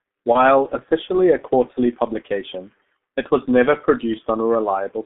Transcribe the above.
While officially a quarterly publication, it was never produced on a reliable